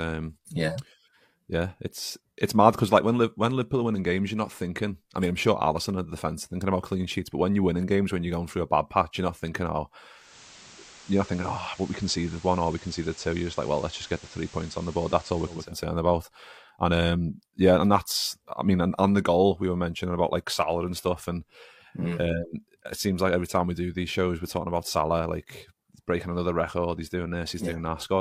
um yeah yeah. It's it's mad because like when Liv- when Liverpool are winning games, you're not thinking. I mean, I'm sure Alisson at the defense thinking about clean sheets, but when you're winning games, when you're going through a bad patch, you're not thinking oh. You're not thinking, oh, what we can see the one or we can see the two. You're just like, well, let's just get the three points on the board. That's all we're concerned about. And um, yeah, and that's, I mean, and, and the goal we were mentioning about like Salah and stuff. And Mm. Um, it seems like every time we do these shows, we're talking about Salah, like breaking another record. He's doing this, he's yeah. doing that, scoring